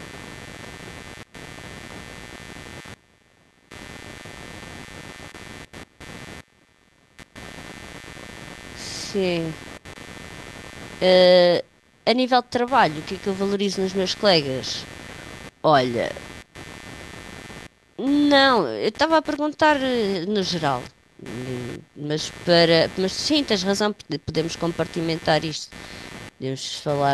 Sim. Eh, a nível de trabalho, o que é que eu valorizo nos meus colegas? Olha, Não, eu estava a perguntar eh, no geral, Hum, mas para, mas sim, tens razão, pode- podemos compartimentar isto. Podemos falar